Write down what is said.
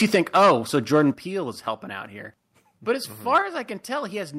you think, oh, so Jordan Peele is helping out here. But as far as I can tell, he has